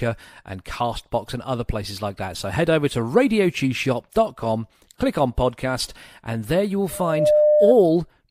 and Castbox and other places like that. So head over to radiocheeseshop.com, click on podcast, and there you will find all